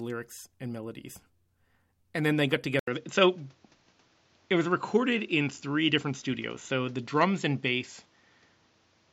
lyrics and melodies, and then they got together. So it was recorded in three different studios. So the drums and bass